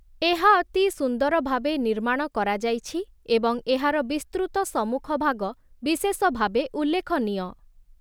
ଏହା ଅତି ସୁନ୍ଦର ଭାବେ ନିର୍ମାଣ କରାଯାଇଛି, ଏବଂ ଏହାର ବିସ୍ତୃତ ସମ୍ମୁଖଭାଗ ବିଶେଷ ଭାବେ ଉଲ୍ଲେଖନୀୟ ।